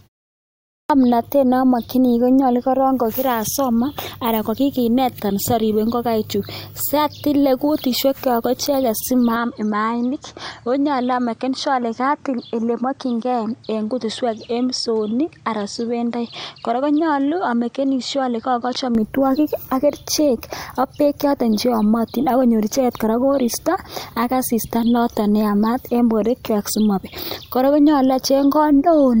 Ng'omnotet nomokini konyolu korong kogirasoman anan kogikinetan soribe ngokaichu. Siatile kotuswekchwak ko icheget simaam imainik o nyolu ameken sure ole katil ele mokinge en kutuswek en psoonik ak subenoik. Kora konyolu ameken sure ole kogochi amitwogik ak kerichek ak beek choton che yomotin agonyor icheget kora koristo ak asista noton ne yamaat en borwekwag simobek. Kora ko nyolu acheng kot neo